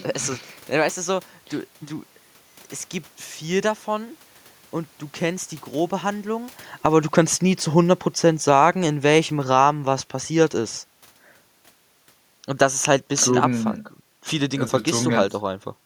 äh, es ist, weißt du so, du, du, es gibt viel davon und du kennst die grobe Handlung, aber du kannst nie zu 100% sagen, in welchem Rahmen was passiert ist. Und das ist halt ein bisschen bezogen, Abfang. Viele Dinge also vergisst du halt jetzt, auch einfach.